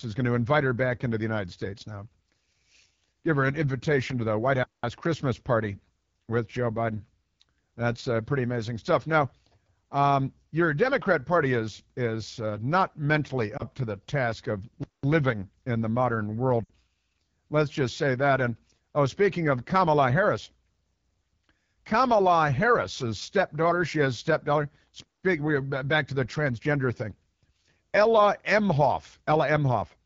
is going to invite her back into the United States now give her an invitation to the White House Christmas party with Joe Biden. That's uh, pretty amazing stuff. Now, um, your Democrat Party is is uh, not mentally up to the task of living in the modern world. Let's just say that. And oh, speaking of Kamala Harris, Kamala Harris's stepdaughter. She has stepdaughter. Speak. We're back to the transgender thing. Ella Emhoff. Ella Emhoff